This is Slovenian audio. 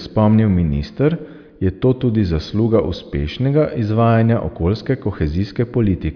spomnil minister, je to tudi zasluga uspešnega izvajanja okoljske kohezijske politike.